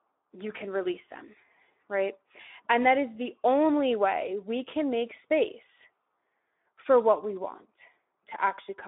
you can release them, right? And that is the only way we can make space for what we want to actually come